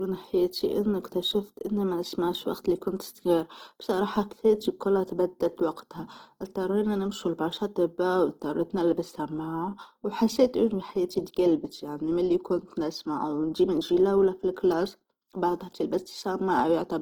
حياتى أنو أكتشفت إنى منسمعش وقت اللى كنت صغيرة بصراحة حياتى كلها تبدلت وقتها، إضطرينا نمشو للبشا دابا وإضطريت نلبس سماعة وحسيت أنو حياتي اتجلبت يعنى ملي كنت نسمعه ونجيب شي لولا ف الكلاس بعدها تيس لبست سماعة يعتبر